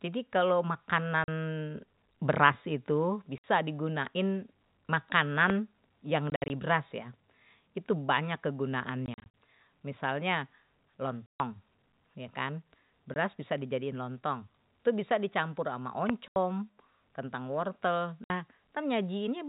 Jadi kalau makanan beras itu bisa digunaian makanan yang dari beras ya itu banyak kegunaannya misalnya lontong, iya kan beras bisa dijadiin lontong tuh bisa dicampur sama oncom kentang wortel nah kan nyajiinye